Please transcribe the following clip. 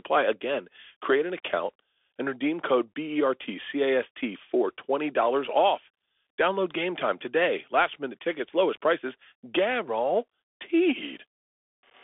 apply. Again, create an account and redeem code BERTCAST for $20 off. Download Gametime today. Last minute tickets, lowest prices guaranteed